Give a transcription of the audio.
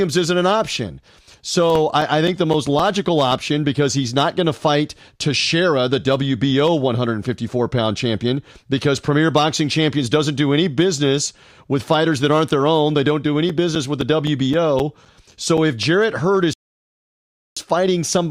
isn't an option. So I, I, think the most logical option, because he's not going to fight Teixeira, the WBO 154 pound champion, because Premier Boxing Champions doesn't do any business with fighters that aren't their own. They don't do any business with the WBO. So if Jarrett Hurd is fighting somebody